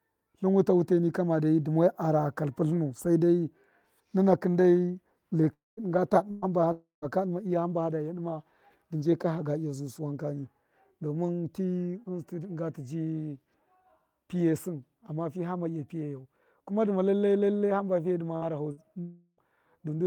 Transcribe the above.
tlṫn wuta wute ni kama dṫma hamba haka dṫma hamba hada iya dṫma haga iya zusṫ wanka domun t ghṫnsṫ dṫ dṫnga lṫya piye sṫn amma fihame iya piyeyau kuma duma lalle lalle hamba fiye dṫme gharaho dṫn ndu